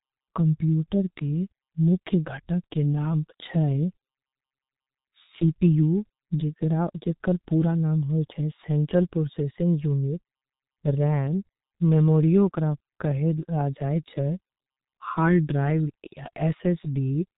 जूतवा में आमतौर में दु भाग होई छे एगो रबर वाला। एगो एरी वाला रबर वाला के तलवा कहे जाई। छे और एरी वाला के दो कैप आऊ आउटर। सोलर दो वैम जूता के बुनियादी घटक होय छे। जबकि अन्य घटक जूता के बनावे में उपयोग। करल जाय छे